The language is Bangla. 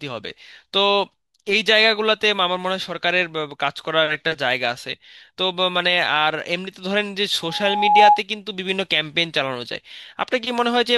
হবে তো এই জায়গাগুলোতে আমার মনে হয় সরকারের ব- কাজ করার একটা জায়গা আছে তো ব- মানে আর এমনিতে ধরেন যে সোশ্যাল মিডিয়াতে কিন্তু বিভিন্ন ক্যাম্পেইন চালানো যায় আপনার কি মনে হয় যে